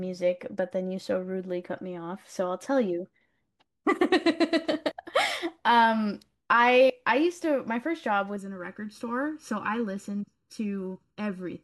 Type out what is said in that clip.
music, but then you so rudely cut me off. So I'll tell you. Um, I I used to my first job was in a record store, so I listened to everything.